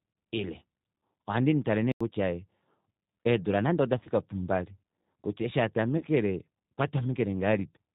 Ohandimutale nee kutya ee eendula nande odafika pumbali eshi atamekele okwatamekele ngahelipi